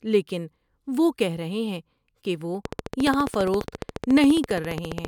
لیکن وہ کہہ رہے ہیں کہ وہ یہاں فروخت نہیں کر رہے ہیں۔